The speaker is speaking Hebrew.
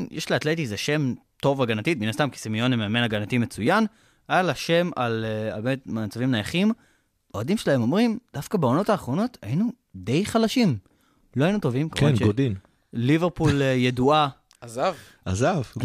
יש לאתלטי איזה שם טוב הגנתית, מן הסתם, כי סמיון הם מאמן הגנתי מצוין. היה לה שם על אה, באמת מצבים נייחים. האוהדים שלהם אומרים, דווקא בעונות האחרונות היינו די חלשים. לא היינו טובים. כן, גודין. ליברפול אה, ידועה עזב. עזב,